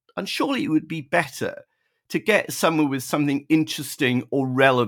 And surely it would be better to get someone with something interesting or relevant